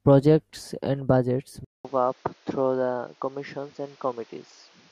Projects and budgets move up through the commissions and committees.